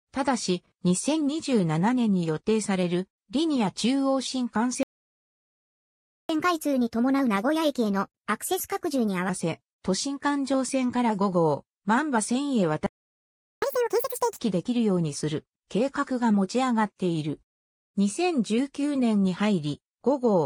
ただし、2027年に予定されるリニア中央新幹線開通に伴う名古屋駅へのアクセス拡充に合わせ、都心環状線から5号、万馬線へ渡り線を建設して行き来できるようにする計画が持ち上がっている。2019年に入り、5号、